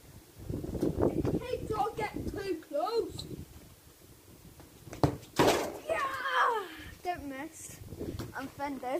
Hey, don't get too close. Yeah! Don't miss. I'm fended.